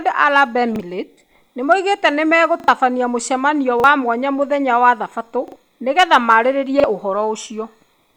Arab Emirates nimaugite nimegutabania mucemanio wa mwanya muthenya wa thabatũ nĩgeetha maarĩrĩrie uhoro ucio.